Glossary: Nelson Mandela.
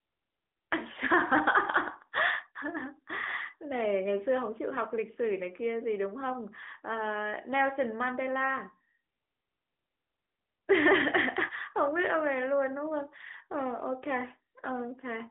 này ngày xưa không chịu học lịch sử này kia gì đúng không à, Nelson Mandela không biết ông này luôn đúng không ờ ok Ờ, ok